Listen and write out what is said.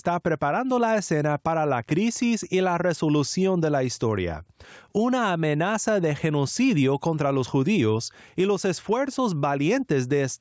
está preparando la escena para la crisis y la resolución de la historia, una amenaza de genocidio contra los judíos y los esfuerzos valientes de